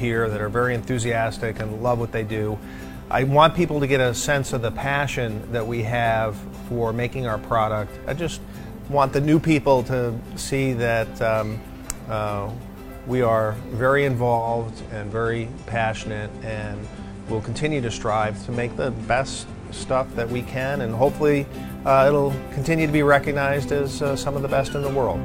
here that are very enthusiastic and love what they do. I want people to get a sense of the passion that we have for making our product. I just want the new people to see that um, uh, we are very involved and very passionate and we'll continue to strive to make the best stuff that we can and hopefully uh, it'll continue to be recognized as uh, some of the best in the world.